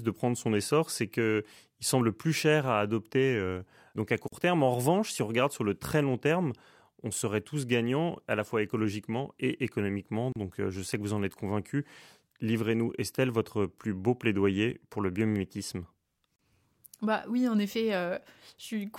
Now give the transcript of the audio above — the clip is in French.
de prendre son essor, c'est qu'il semble plus cher à adopter euh, donc à court terme. En revanche, si on regarde sur le très long terme, on serait tous gagnants, à la fois écologiquement et économiquement. Donc euh, je sais que vous en êtes convaincu. Livrez-nous, Estelle, votre plus beau plaidoyer pour le biomimétisme. Bah oui, en effet, je suis